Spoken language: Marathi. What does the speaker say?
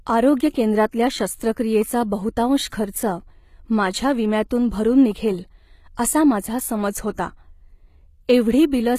आरोग्य केंद्रातल्या शस्त्रक्रियेचा बहुतांश खर्च माझ्या विम्यातून भरून निघेल असा माझा समज होता. एवढी बिलं